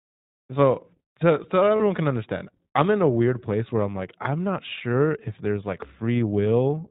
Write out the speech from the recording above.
so so so everyone can understand. I'm in a weird place where I'm like I'm not sure if there's like free will